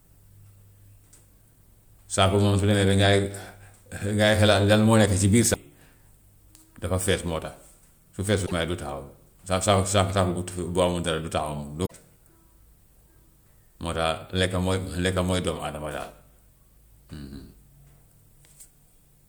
saako moom su demee ba ngay, ngay xalaat lan moo nekk si biir dafa fees moo tax, su feesut moyee du taxaw, sa- sa- saako saako bu amut dara du taxaw moom doo Moo tax lekk mooy lekk mooy doomu adama daal.